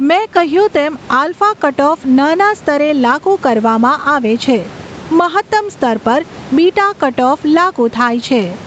મેં કહ્યું તેમ આલ્ફા કટઑફ નાના સ્તરે લાગુ કરવામાં આવે છે મહત્તમ સ્તર પર બીટા કટઓફ લાગુ થાય છે.